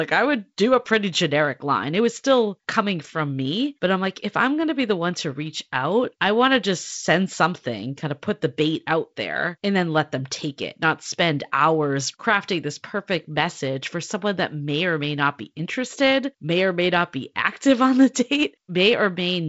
Like I would do a pretty generic line. It was still coming from me, but I'm like, if I'm going to be the one to reach out, I want to just send something, kind of put the Bait out there and then let them take it, not spend hours crafting this perfect message for someone that may or may not be interested, may or may not be active on the date, may or may